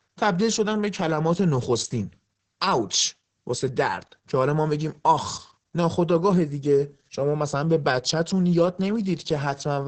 تبدیل شدن به کلمات نخستین اوچ واسه درد که حالا ما بگیم آخ ناخداگاه دیگه شما مثلا به بچهتون یاد نمیدید که حتما